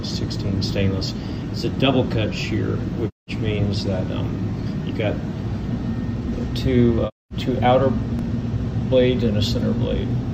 16 stainless. It's a double cut shear, which means that um, you got two, uh, two outer blades and a center blade.